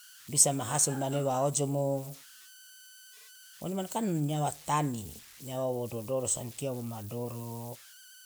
bisa mahasil mane wa ojomo ngone mane kan nyawa tani nyawa wo dodoro so ankia woma doro